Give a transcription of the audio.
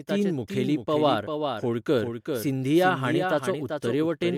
ताचे तीन मुखेली पवार, होळकर, सिंधिया हाणी ताचो